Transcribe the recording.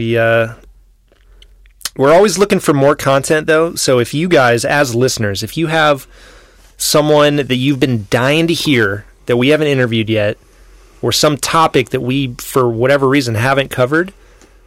we uh, we're always looking for more content though. So if you guys, as listeners, if you have someone that you've been dying to hear that we haven't interviewed yet, or some topic that we, for whatever reason, haven't covered,